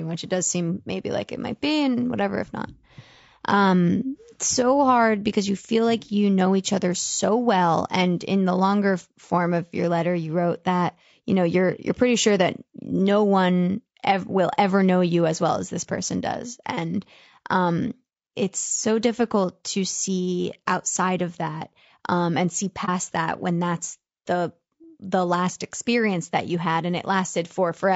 which it does seem maybe like it might be, and whatever if not. Um, so hard because you feel like you know each other so well. And in the longer form of your letter, you wrote that you know you're you're pretty sure that no one ev- will ever know you as well as this person does, and um, it's so difficult to see outside of that um, and see past that when that's the the last experience that you had and it lasted for